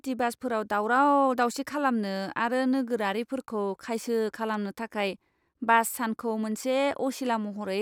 city बासफोराव दावराव दावसि खालामनो आरो नोगोरारिफोरखौ खायसो खालामनो थाखाय बास सानखौ मोनसे असिला महरै